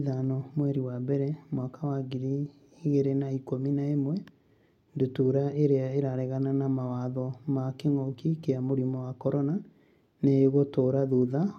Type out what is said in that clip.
ithano mweri wa mbere mwaka wa ngiri igĩrĩ na ikũmi na ĩmwe Ndutura irĩa 'ĩraregana na mawatho ma kĩngũki kia mũrimũ wa CORONA nĩ ĩgũtũra thutha